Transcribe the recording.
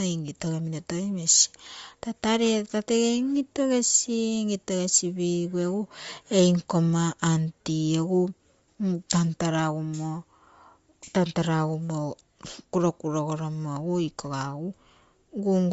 in-itugemino toi mesi tata, lee tata tege in-itogesi, in-itogesi pigu egu ei nko mma aunty egu tantaragumo, tantaragumo kurokurogo romo eguikoga egu